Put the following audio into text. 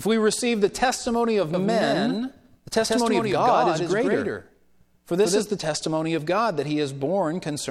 If we receive the testimony of men, the testimony of God is greater. For this is the testimony of God that he is borne concerning